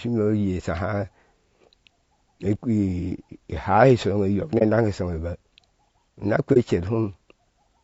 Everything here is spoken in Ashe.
oye shaha me kpi háá shi shoŋein yɔk nenaŋshe shoŋeba ina kpi cerhum